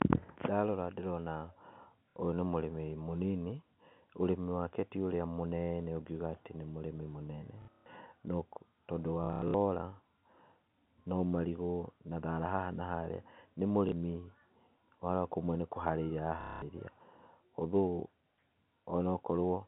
Ndarora ndĩrona ũyũ nĩ mũrĩmi mũnini ũrĩmi wake ti ũrĩa mũnene ũngiuga atĩ nĩ mũrĩmi mũnene. Tondũ warora no marigũ na thara haha na harĩa nĩ mũrĩmi warora kũmwe nĩ kũhariria araharĩria. Although ona okorwo